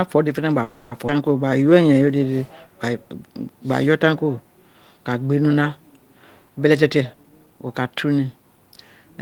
fo dede fene fene gba fo tan kuro gbi yon eyen we gba yo tan kuro gba gbe ni una beletete wo ka tu ni